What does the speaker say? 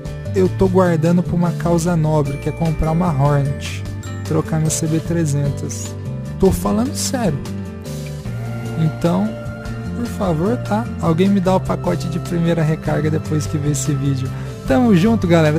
eu tô guardando para uma causa nobre, que é comprar uma Hornet trocar minha CB300. Tô falando sério. Então, por favor, tá? Alguém me dá o pacote de primeira recarga depois que ver esse vídeo. Tamo junto, galera.